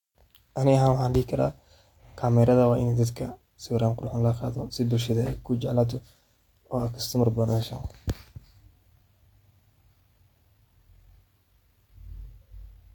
Anika waxan dehi karah, camera rathan wa in saeeran lisgaka Qathoh saweeran Qoorxoon setha bulshada ku jeeclatoh. Oo kastamar badan u hesho.